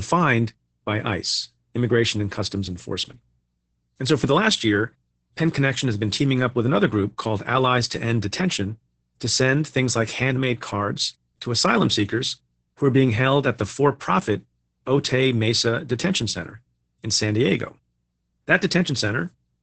confined by ICE, Immigration and Customs Enforcement. And so for the last year, Pen Connection has been teaming up with another group called Allies to End Detention to send things like handmade cards to asylum seekers who are being held at the for profit Otay Mesa Detention Center in San Diego. That detention center